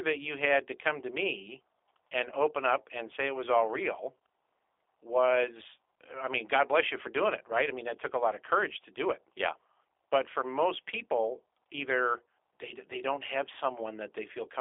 that you had to come to me and open up and say it was all real was I mean, God bless you for doing it, right? I mean, that took a lot of courage to do it. Yeah. But for most people, either they they don't have someone that they feel